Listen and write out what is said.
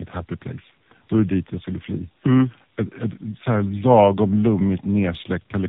mitt happy place. Då är det dit jag skulle fly. Mm ett, ett så här lagom lummigt nersläckt